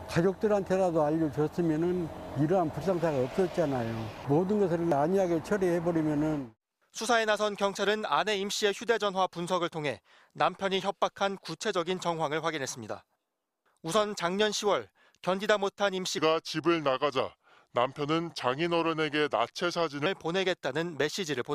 가족들한테라도 알려줬으면 이러한 불상사가 없었잖아요. 모든 것을 안이하게 처리해버리면 수사에 나선 경찰은 아내 임 씨의 휴대전화 분석을 통해 남편이 협박한 구체적인 정황을 확인했습니다. 우선 작년 10월 견디다 못한 임 씨가 집을 나가자 남편은 장인어른에게 나체 사진을 보내겠다는 메시지를